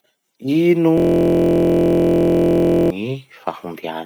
Ino gny fahombiaza?